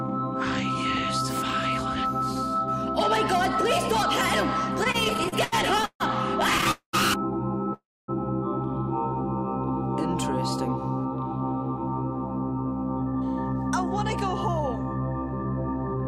I used violence. Oh my god, please stop hitting him! Please, he's getting hurt! Ah! Interesting.